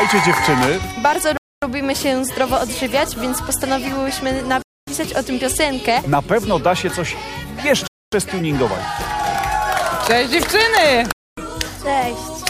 Witajcie dziewczyny. Bardzo lubimy się zdrowo odżywiać, więc postanowiłyśmy napisać o tym piosenkę. Na pewno da się coś jeszcze stuningować. Cześć dziewczyny! Cześć.